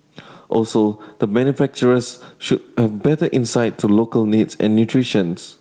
also the manufacturers should have better insight to local needs and nutritions